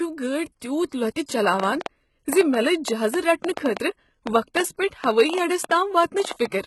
چھو گٲڑۍتیوت لوتِہ چلاوان ز مےٚ لٔج جہازٕ رٹنہٕ خٲطرٕ وقتس پیٹھ ہوٲیی اڈس تام واتنٕچ فکر۔